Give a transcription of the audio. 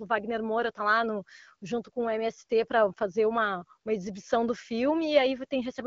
Wagner Moura está lá no, junto com o MST para fazer uma, uma exibição do filme e aí tem recebe